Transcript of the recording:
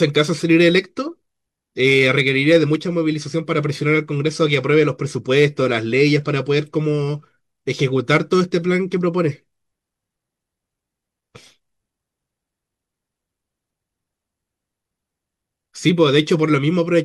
en caso de salir electo, eh, requeriría de mucha movilización para presionar al Congreso a que apruebe los presupuestos, las leyes, para poder como ejecutar todo este plan que propone. Sí, pues de hecho, por lo mismo aprovechando,